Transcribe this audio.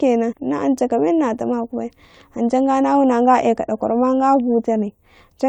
shikenan hna ance kamen na tama ku bai, ance nga na wuna nga eka dakwarau nga futtini ance